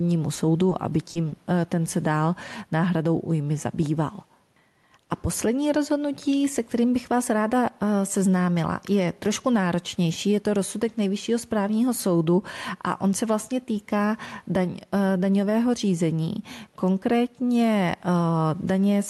soudu, aby tím eh, ten se dál náhradou újmy zabýval. A poslední rozhodnutí, se kterým bych vás ráda eh, seznámila, je trošku náročnější. Je to rozsudek Nejvyššího správního soudu a on se vlastně týká daň, eh, daňového řízení, konkrétně eh, daně z